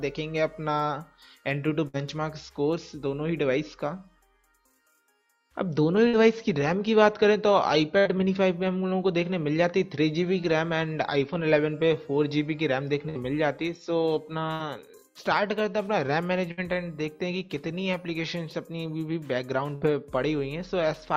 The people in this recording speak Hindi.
देखेंगे अपना AnTuTu bench scores दोनों ही डिवाइस का अब दोनों ही डिवाइस की रैम की बात करें तो आईपैड मिनी 5 पे हम लोगों को देखने मिल जाती है थ्री जी बी की रैम एंड आईफोन 11 पे फोर जी बी की रैम देखने मिल जाती है सो अपना स्टार्ट करते हैं अपना रैम मैनेजमेंट एंड देखते हैं कि कितनी एप्लीकेशन अपनी भी, भी बैकग्राउंड पे पड़ी हुई हैं सो एसफाल्ट